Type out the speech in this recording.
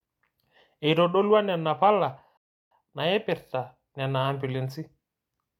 Eitodolua nena pala naipirta nena ambiulensi